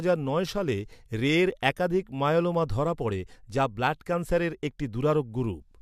নয় সালে রে এর একাধিক মায়োলোমা ধরা পড়ে, যা ব্লাড ক্যান্সারের একটি দুরারোগ্য রূপ।